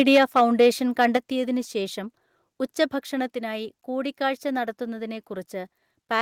foundation കണ്ടെത്തിയതിന് ശേഷം, ഉച്ചഭക്ഷണത്തിനായി കൂടിക്കാഴ്ച നടത്തുന്നതിനെക്കുറിച്ച്